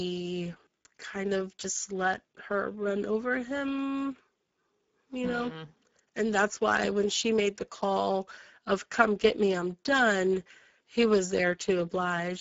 he kind of just let her run over him, you know? Hmm. And that's why when she made the call of come get me, I'm done, he was there to oblige.